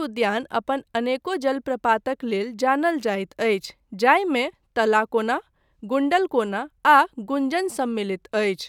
उद्यान अपन अनेको जलप्रपातक लेल जानल जाइत अछि जाहिमे तलाकोना, गुण्डलकोना आ गुञ्जन सम्मिलित अछि।